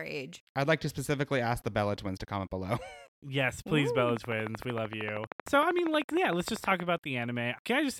age. I'd like to specifically ask the Bella twins to comment below. Yes, please, Ooh. Bella Twins. We love you. So, I mean, like, yeah, let's just talk about the anime. Can I just